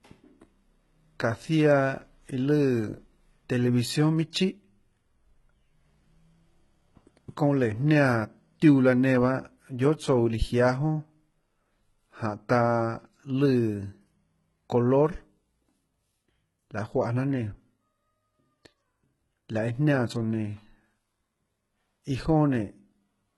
çáå ziaã iã lùã televisión minhà chíhà çounã léhã jniáã tiuã laã nen pahâ guiohà tsouã lùã jiáâ jonà jáhå taã lùã color laê juáhã jnanhà nenã laê jiánã tsouã nenã iã jonã nénå